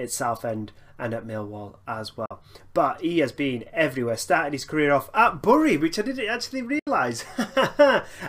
at Southend and at Millwall as well. But he has been everywhere. Started his career off at Bury, which I didn't actually realise,